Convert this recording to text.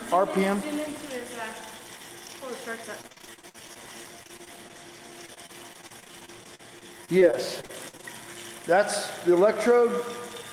RPM. Yes. That's the electrode.